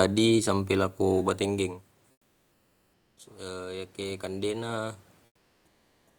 jadi sampai lako batenggeng yake kandena